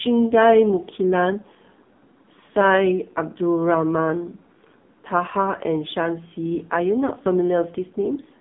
Singai Mukilan Syed Abdulrahman Taha and Shen Xi are you not familiar with these names